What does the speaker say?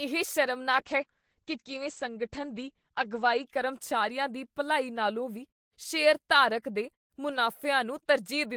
ਇਹ ਸ਼ਰਮਨਾਕ ਹੈ ਕੀ ਕਿਵੇਂ ਸੰਗਠਨ ਦੀ ਅਗਵਾਈ ਕਰਮਚਾਰੀਆਂ ਦੀ ਭਲਾਈ ਨਾਲੋਂ ਵੀ ਸ਼ੇਅਰਧਾਰਕ ਦੇ ਮੁਨਾਫਿਆਂ ਨੂੰ ਤਰਜੀਹ